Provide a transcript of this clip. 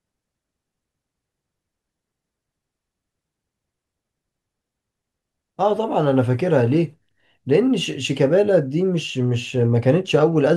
اه طبعا انا فاكرها ليه لان ش- شيكابالا دي مش مش ما كانتش اول